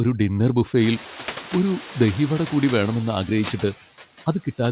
ഒരു ഡിന്നർ ബുഫേയിൽ ഒരു ദഹി വട കൂടി വേണമെന്ന് ആഗ്രഹിച്ചിട്ട് അത് കിട്ടാതിരുന്ന